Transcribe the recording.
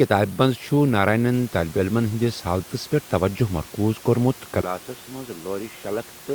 کِتابہِ منز چھُ ناراینن طالب علمن ہندِس حالتس پیٹھ توجہٕ مرکوٗز کورمُت ، کلاسس منز لورِ شلکھ تہٕ